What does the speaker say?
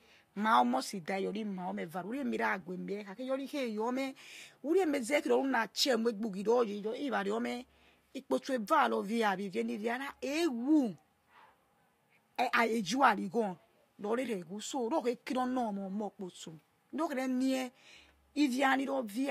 ma or meh omosi da̱ he your ri ma or meh va whore whe mi kha guenie. He̱ your rikheye or meh who re meh ze he̱ ru na chiemuegbe he your he ra re or meh ikpotso eva riro via we via hei ni via ra eguu eh yi arigbor ri re re egwu so ri row khe ki ri or nor moi omo okpotso ri or khe re mie ivia ni ror viia